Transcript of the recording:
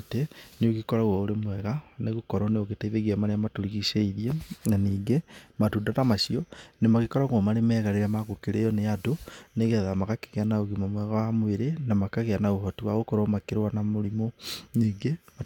mĩtĩ, nĩ ũgĩkoragwo ũrĩ mwega nĩ gũkorwo nĩ ũgĩteithagia marĩa matũrĩgiceirie. Na ningĩ matunda ta macio nĩ magĩkoragwo marĩ mega rĩrĩa magũkĩrĩo nĩ andũ nĩgetha magakĩgĩa na ũgima mwega wa mwĩrĩ, na makagĩa na ũhoti wa gũkorwo makĩrũa na mũrimũ. Ningĩ